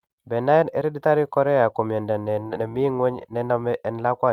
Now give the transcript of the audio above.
Benign hereditary chorea ko miondo ne mi ng'weny ne name en lakwandit